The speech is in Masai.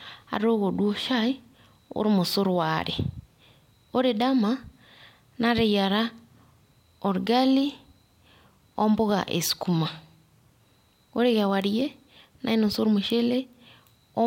atooko duo shai ormosor waare. Ore dama, nateyiara orgali o mbuka esukuma. Ore kewarie, nainosa ormushele,o